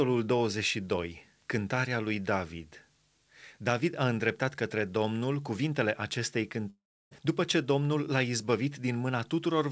22. Cântarea lui David. David a îndreptat către Domnul cuvintele acestei cântări după ce Domnul l-a izbăvit din mâna tuturor